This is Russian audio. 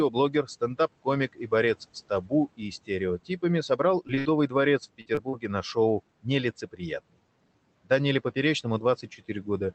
Видеоблогер, стендап-комик и борец с табу и стереотипами собрал Ледовый дворец в Петербурге на шоу «Нелицеприятный». Даниле Поперечному 24 года.